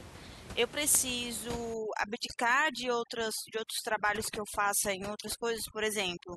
eu preciso abdicar de outras, de outros trabalhos que eu faça em outras coisas, por exemplo,